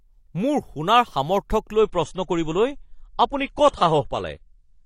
মোৰ শুনাৰ সামৰ্থক লৈ প্ৰশ্ন কৰিবলৈ আপুনি ক'ত সাহস পালে?